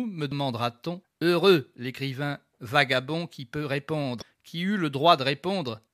me demandera-t-on. Heureux l'écrivain vagabond qui peut répondre, qui eut le droit de répondre